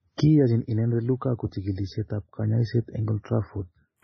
Kiyochin inendet Lukaku chigilisiet ab konyoisiet en old trafford.